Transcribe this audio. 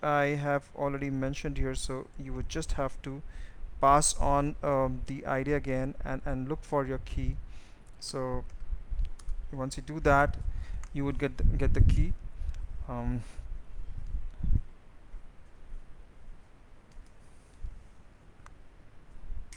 I have already mentioned here so you would just have to pass on um, the ID again and and look for your key so once you do that you would get the, get the key um,